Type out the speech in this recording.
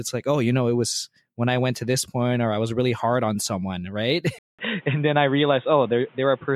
it's like, oh, you know, it was when I went to this point, or I was really hard on someone, right? and then I realized, oh, they're they're a